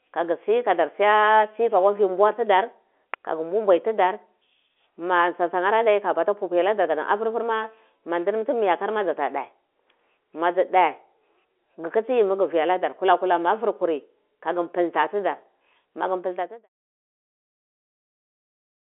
dar sivi guluka mbai dudar gaga mbumbai dudar matsatsan ar dudar aga mbala putir aladar avirvir sabpoda ma dza kadar dhe ma dzi dhe ku kitci yimi aya vi aladar kula kula ma vir kur ka gi wilta tudai magu piltan tidari ndir luka bla ata luko